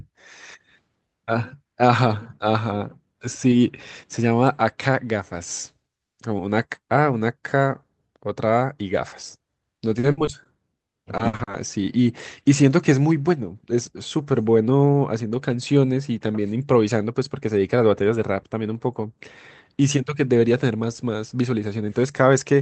Ah, ajá, ajá. Sí, se llama acá gafas. Como una K- A, una K, otra A y gafas. No tienen mucho. Ok. Ajá, sí. Y, y siento que es muy bueno. Es súper bueno haciendo canciones y también improvisando, pues porque se dedica a las batallas de rap también un poco. Y siento que debería tener más, más visualización. Entonces, cada vez que,